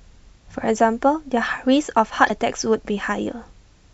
for example their risk of heart attacks would be higher